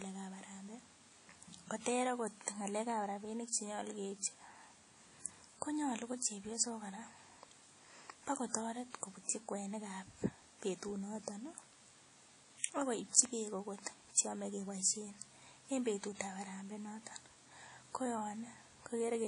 ngalekab arambei Kotor okot ngalekab rabinik chenyolu keibjin konyolu kochepyosok koraa bokotoret kebutyi kwenikab betut noton nii ak koibji beek okot cheyome keboishen en betutab harambee inoton koyon kekere